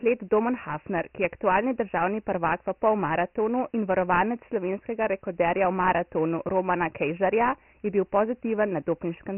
atlet Domen Hafner, ki je aktualni državni prvak v polmaratonu in varovanec slovenskega rekorderja v maratonu Romana Kejžarja, je bil pozitiven na dopinškem